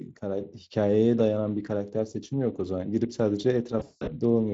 bir karakter hikayeye dayanan bir karakter seçimi yok o zaman. Girip sadece etrafta